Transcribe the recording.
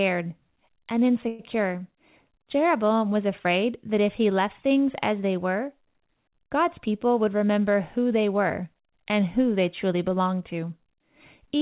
scared and insecure. Jeroboam was afraid that if he left things as they were, God's people would remember who they were and who they truly belonged to.